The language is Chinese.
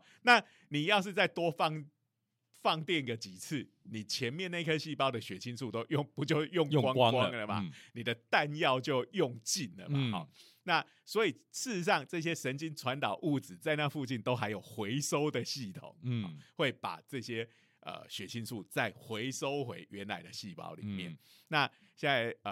那你要是在多放。放电个几次，你前面那颗细胞的血清素都用不就用光光了嘛？你的弹药就用尽了嘛？好，那所以事实上，这些神经传导物质在那附近都还有回收的系统，嗯，会把这些呃血清素再回收回原来的细胞里面。那现在